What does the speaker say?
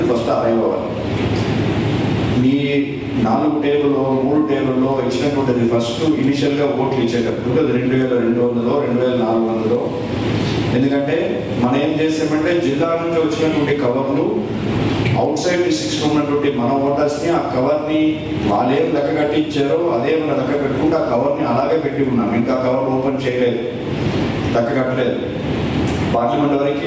first arrive అవ్వాలి మీ నాలుగు టేబుల్లో మూడు టేబుల్లో ఇచ్చినటువంటిది ఫస్ట్ ఇనిషియల్గా ఓట్లు ఇచ్చేటప్పుడు అది రెండు వేల రెండు వందలో రెండు వేల నాలుగు వందలో ఎందుకంటే మనం ఏం చేసామంటే జిల్లా నుంచి వచ్చినటువంటి కవర్లు అవుట్ సైడ్ డిస్ట్రిక్ట్స్ ఉన్నటువంటి మన ఓటర్స్ని ఆ కవర్ని ఏం లెక్క కట్టి ఇచ్చారో అదే మనం లెక్క పెట్టుకుంటే ఆ కవర్ని అలాగే పెట్టి ఉన్నాం ఇంకా కవర్ ఓపెన్ చేయలేదు లెక్క కట్టలేదు పార్లమెంట్ వరకు